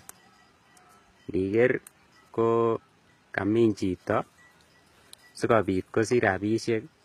indiker ko Kamin chito sikobit kosich rabishek